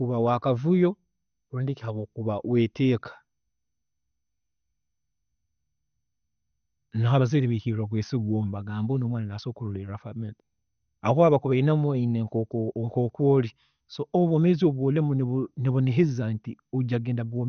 habwaakavuyo rundi ki habwookuba weeteeka, niho abazaire beihirira kukwesiga nibagamba ngu ogu omwaana asobola kulorerra family hakuba bakuboinemu oyina nkoku ori, so obwoomeezi obu orimu nibunihiza nti osobola kugenda mubwoomeezi